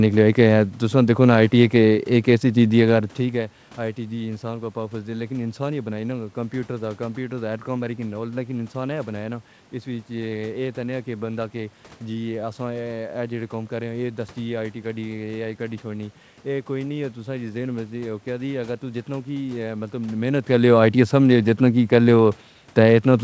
نی لے۔ آئی ٹی ݙیکھو نا! آئی ٹی... اِٹے آ سمان نیو، تاں کوئی نی مشکل کہ تُساں اِٹے سوکھاں نی کݙیو۔ اکھ تُساں ݙیکھو نا اِٹے! ایہہ اک اِس چیز دی اگار ٹھیک آ۔ اِٹے جی اِنساناں کوں پاوِک